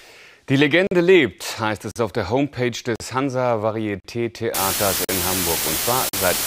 Die Legende lebt, heißt es auf der Homepage des Hansa Varieté Theaters in Hamburg. Und zwar seit